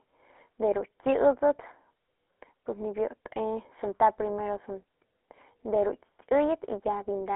de ru kidat nibiu te primero nibiu ki kiyet y ya biu nda